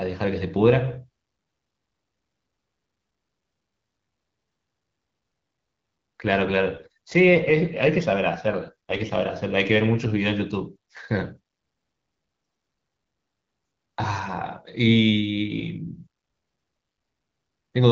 dejar que se pudra? Claro, claro. Sí, es- hay que saber hacerla. Hay que saber hacerla. Hay que ver muchos videos en YouTube. Ah, y tengo